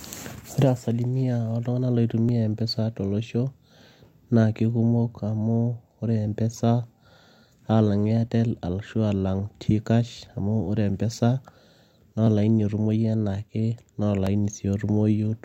Ore asilimia oltung'anak oitumiya e M-Pesa tolosho alang' Airtel ashu T-Kash, naa kikumok amu ore e M-Pesa naa olaini otumoi enaake, naa olaini sii otumoyu